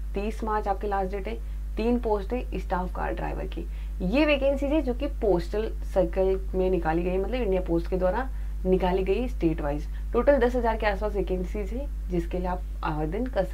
तीस मार्च आपके last date है तीन पोस्ट है स्टाफ कार ड्राइवर की ये वैकेंसीज है जो कि पोस्टल सर्कल में निकाली गई मतलब इंडिया पोस्ट के द्वारा निकाली गई स्टेट वाइज टोटल दस हज़ार के आसपास वैकेंसीज है जिसके लिए आप आवेदन कर